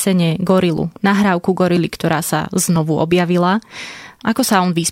jesene gorilu, nahrávku gorily, ktorá sa znovu objavila. Ako sa on